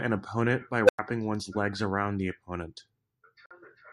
an opponent by wrapping one's legs around the opponent.